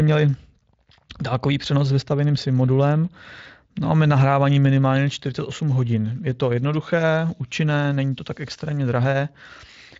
měly dálkový přenos s vystaveným SIM modulem. No a my nahrávání minimálně 48 hodin. Je to jednoduché, účinné, není to tak extrémně drahé.